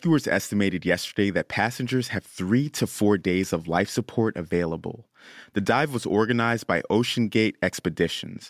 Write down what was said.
Rescuers estimated yesterday that passengers have three to four days of life support available. The dive was organized by OceanGate Expeditions,